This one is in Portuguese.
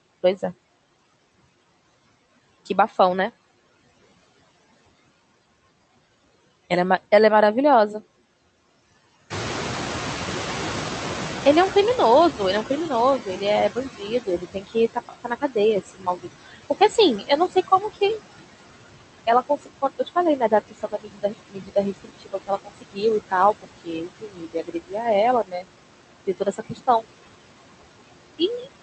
pois é, que bafão, né? Ela é, ma- ela é maravilhosa. Ele é um criminoso, ele é um criminoso, ele é bandido, ele tem que tá, pa- tá na cadeia, esse maldito. Porque assim, eu não sei como que ela conseguiu. Eu te falei, né, da questão da medida, medida restritiva que ela conseguiu e tal, porque, enfim, ele agredia ela, né? Tem toda essa questão. E